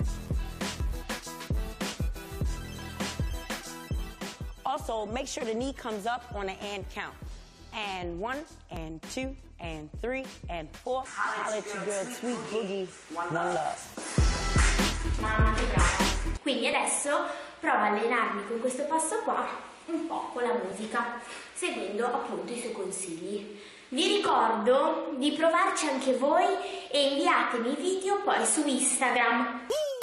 also make sure the knee comes up on an and count. And one, and two, and three, and four. I'll let you girl sweet boogie one love. Quindi adesso provo a allenarmi con questo passo qua un po' con la musica, seguendo appunto i suoi consigli. Vi ricordo di provarci anche voi e inviatemi video poi su Instagram.